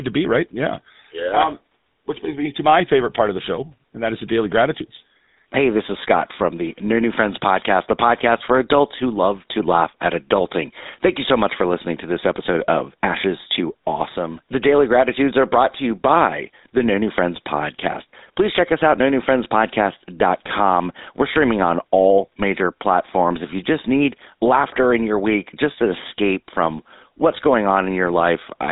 to be, right? Yeah. Yeah. Um, which brings me to my favorite part of the show, and that is the daily gratitudes. Hey, this is Scott from the No New Friends podcast, the podcast for adults who love to laugh at adulting. Thank you so much for listening to this episode of Ashes to Awesome. The daily gratitudes are brought to you by the No New Friends podcast. Please check us out, no new friends podcast.com. We're streaming on all major platforms. If you just need laughter in your week, just an escape from what's going on in your life, I